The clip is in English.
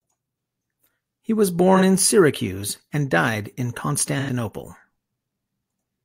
He was born in Syracuse and died in Constantinople.